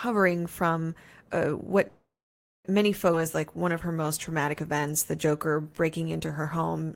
recovering from uh, what many folks as like one of her most traumatic events: the Joker breaking into her home,